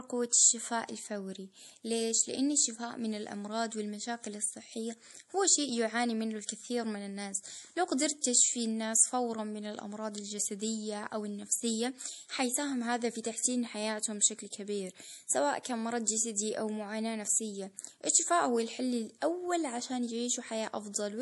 على شفاء الناس، نحسها هيك حاجة تعاون البشرية